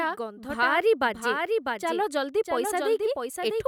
ଗନ୍ଧଟା ଭାରି ବାଜେ । ଚାଲ ଜଲ୍ଦି ପଇସା ଦେଇକି